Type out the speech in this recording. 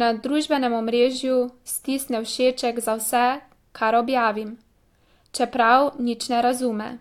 na družbenem omrežju stisne všeček za vse, kar objavim, čeprav nič ne razume.